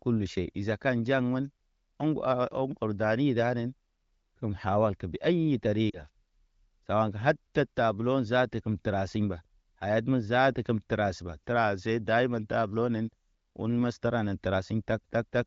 kulu ʃe izaka njaŋ wan ɔŋ haha, ɔŋ dani danen kem haw walke be ayi tariga. Sawa ŋga hat te tablo za te kem tra siŋga, ayad me zaat kem tra se bal tra a se dayman tablonen. Un məs nan trasiŋ tag tag tag